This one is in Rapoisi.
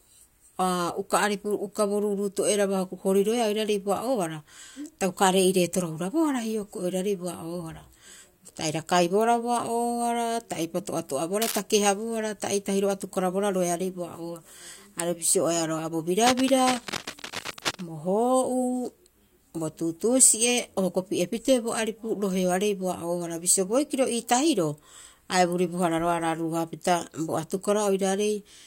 aa uka aripu uka bo ruuruuto'eraba horiroea oiraarei boa'oohra, ta uka are'ei reetoro hurabohara hioko'i oiraarei boa'oohara. Ta aira kaibohara boa'oohara ta eipa to'ato'abohara ta kehabohara ta eitahiro'oo atukarabohara roheoarei boa'oohara. Are bisio'oeaa roga'a bo birabira, bo hoo'uu, bo tuutuusi'e o hokopie pitee bo aripu roheoarei boa'oohara. Bisio boikiro ii tahiroo. a eburibohara roga'a araaruru- harapita bo atukara oiraarei